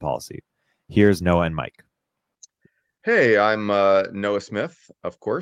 policy. Here's Noah and Mike. Hey, I'm uh, Noah Smith, of course,